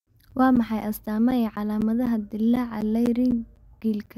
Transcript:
Waa maxay astaamaha iyo calaamadaha dillaaca Laryngealka?